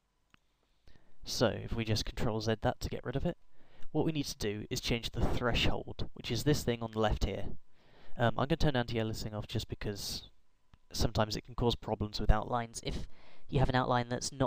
So if we just control Z that to get rid of it, what we need to do is change the threshold, which is this thing on the left here. Um, I'm going to turn anti-aliasing off just because sometimes it can cause problems with outlines. If you have an outline that's